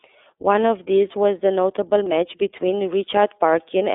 One of these was the notable match between Richard Parkyn and